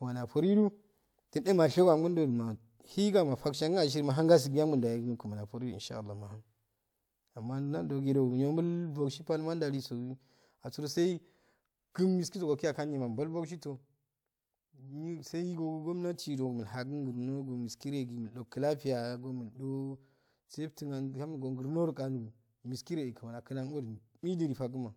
kmani aturiju jin eh mashego anganjo ju mashigama fagshenyangn ashir mahan gasibi alumjo yaye kmani aforiju inshallah mahan amma nan jogiju niro bbogshhbalma jaliso asuro sai gn miskinso okik yaganima bolbogshisho nil sai gomnati jo mul hakungrno go miskiregimui jo clakiya go muijo seftima gam go grnorokado miskire kmani akudan goju mejile faguma